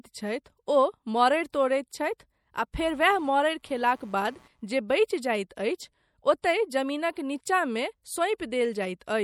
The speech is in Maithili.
छथि ओ मड़ड़ि तोड़ैत छथि आ फेर वैह मड़ड़ि खयलाक बाद जे बचि जाइत अछि, ओतय जमीनक नीचामे सौंप देल जाइत